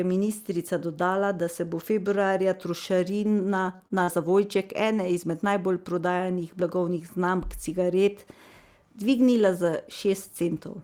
ministrica dodala, da se bo februarja trošarina na zavojček ene izmed najbolj prodajanih blagovnih znamk cigaret, dvignila za šest centov.